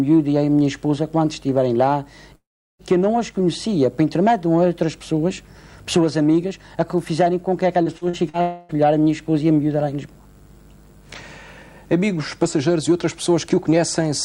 miúda e à minha esposa quando estiverem lá. que eu não as conhecia, por intermédio de outras pessoas, pessoas amigas, a que fizerem com que aquelas pessoas chegassem auxiliar a minha esposa e a miúda lá em Lisboa. Amigos, passageiros e outras pessoas que o conhecem